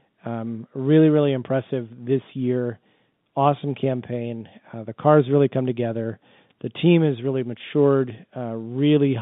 Um, really, really impressive this year. Awesome campaign. Uh, the cars really come together. The team has really matured. Uh, really